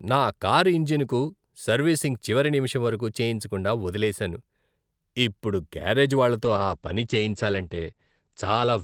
నా కారు ఇంజిన్కు సర్వీసింగ్ చివరి నిమిషం వరకు చేయించకుండా వదిలేసాను, ఇప్పుడు గ్యారేజ్ వాళ్లతో ఆ పని చేయించాలంటే చాలా